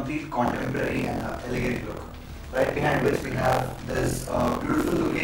complete contemporary and uh, elegant look. Right behind which we have this uh, beautiful looking